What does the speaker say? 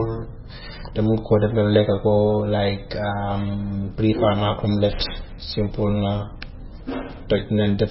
nga mun koo def nga lekka ko like prefer naa omelette simple na, toj nen def